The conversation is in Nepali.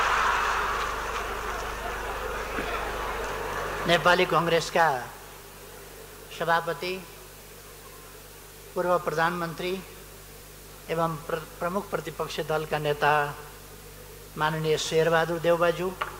नेपाली का सभापति पूर्व प्रधानमंत्री एवं प्र, प्रमुख प्रतिपक्षी दल का नेता माननीय शेरबहादुर देवबाज्यू